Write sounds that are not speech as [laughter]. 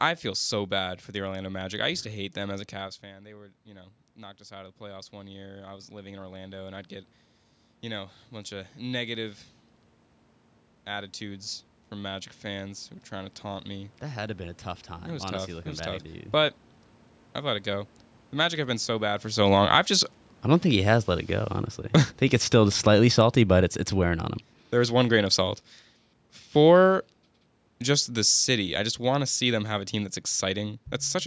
I feel so bad for the Orlando Magic. I used to hate them as a Cavs fan. They were, you know, knocked us out of the playoffs one year. I was living in Orlando and I'd get, you know, a bunch of negative attitudes from Magic fans who were trying to taunt me. That had to have been a tough time, honestly, tough. looking back at you. But I've let it go. The Magic have been so bad for so long. I've just I don't think he has let it go. Honestly, [laughs] I think it's still slightly salty, but it's it's wearing on him. There is one grain of salt. For just the city, I just want to see them have a team that's exciting. That's such